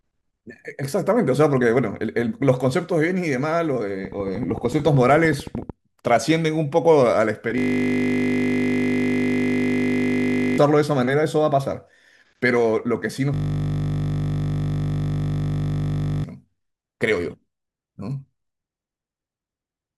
E- Exactamente, o sea, porque, bueno, el- el- los conceptos de bien y de mal o de, o de- los conceptos morales trascienden un poco a la experiencia usarlo de esa manera, eso va a pasar. Pero lo que sí nos ¿no? Creo yo, ¿no?